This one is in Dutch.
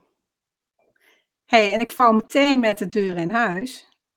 hey, en ik val meteen met de deur in huis.